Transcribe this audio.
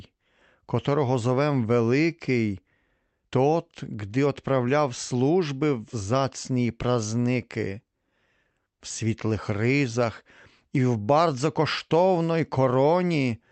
котрого зовем Великий, тот, гди отправляв служби в зацні празники, в світлих ризах і в бардзо коштовної короні